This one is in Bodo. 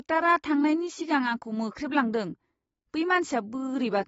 अवेटारआ थांनायनि सिगां आंखौ मोख्रेबलांदों। बे मानसिया बोरैबाथार।